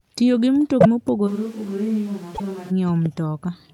Tiyo gi mtokni mopogore opogore en yo machielo mar ng'iewo mtoka.